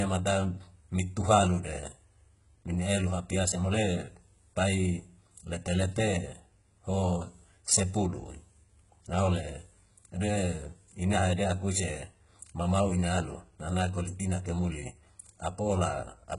minemata mi tuhalu de min elu hapiasa mo le pai lete lete sepulu. Nau le de ine hade akui se mamau ini alu nana koli tina kemuli apola